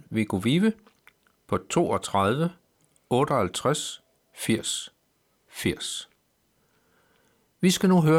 Viggo Vive på 32 58 80 80. Vi skal nu høre